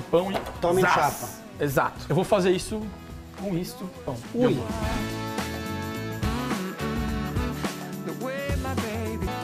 pão e. Toma em chapa. Exato. Eu vou fazer isso com isto pão. Ui.